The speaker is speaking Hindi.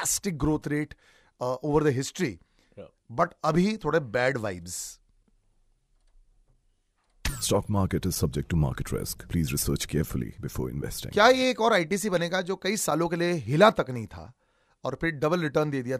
growth rate over the history but अभी थोड़े bad vibes stock market is subject to market risk please research carefully before investing क्या ये एक और आईटीसी बनेगा जो कई सालों के लिए हिला तक नहीं था और फिर डबल रिटर्न दे दिया